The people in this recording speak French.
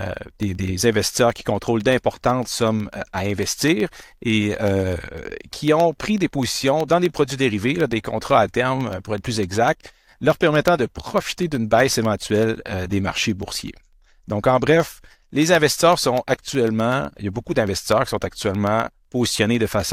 euh, des, investisseurs qui contrôlent d'importantes sommes euh, à investir et euh, qui ont pris des positions dans des produits dérivés, des contrats à terme pour être plus exact, leur permettant de profiter d'une baisse éventuelle des marchés boursiers. Donc, en bref, les investisseurs sont actuellement, il y a beaucoup d'investisseurs qui sont actuellement positionnés de façon